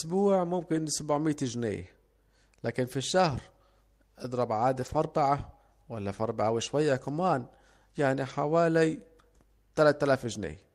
الأسبوع يمكن سبعمية اجنيه، لكم في الشهر اضرب عاد في اربعة ولا في اربعة وشوية كمان، يعني حوالي تلاتلاف جنيه